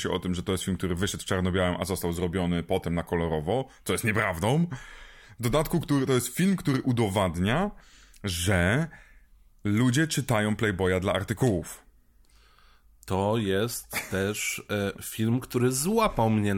się o tym, że to jest film, który wyszedł w czarno-białym, a został zrobiony potem na kolorowo, co jest nieprawdą. W dodatku, który, to jest film, który udowadnia, że ludzie czytają Playboya dla artykułów to jest też e, film, który złapał mnie